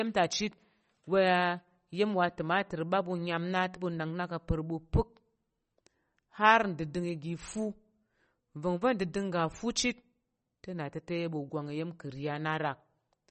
ta chit wa nya̱m wa tamatar aɓa ɓu nyan na te ɓu nak na ka̱ pər wu pək har ndidəng igi fu nvangva̱ ndidəng fu chit te na ta̱te ɓu gwang iya̱m ka̱ ri ana rak